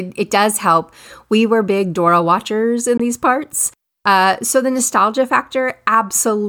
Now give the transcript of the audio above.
it, it does help. We were big Dora watchers in these parts. Uh, so the nostalgia factor